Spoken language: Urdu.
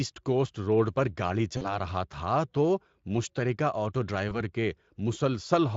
ایسٹ کوسٹ روڈ پر گاڑی چلا رہا تھا تو مشترکہ آٹو ڈرائیور کے مسلسل